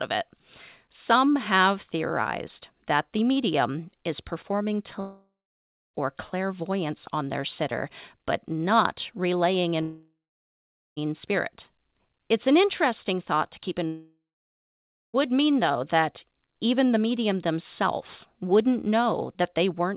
of it. Some have theorized that the medium is performing or clairvoyance on their sitter, but not relaying unseen spirit. It's an interesting thought to keep in would mean, though, that even the medium themselves wouldn't know that they weren't